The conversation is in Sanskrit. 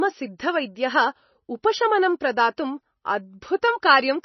सिद्धवैद्यः उपशमनं प्रदातुम् अद्भुतं कार्यं